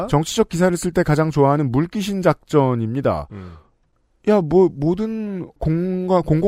정치적 기사를 쓸 때 가장 좋아하는 물귀신 작전입니다. 음. 야, 뭐 모든 공과